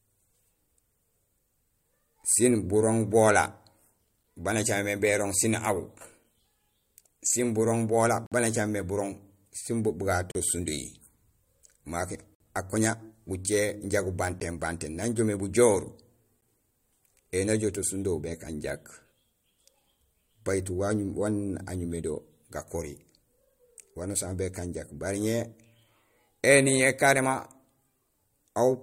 sin burooŋ bola baan acaméén mé bérooŋ siin aw sin burooŋ bola baan acaméén mé burooŋ sin bugato sindohi, marok akoña gucé inja gubantéén bantéén nan joomé bujahoor éni ajool to sundo békaan jak bajut wa nuñumé do gakori, wanusaan ho békaan jak; baré ñé éni carément aw